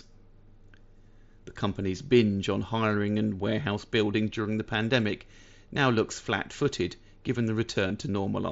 The company's binge on hiring and warehouse building during the pandemic now looks flat footed given the return to normal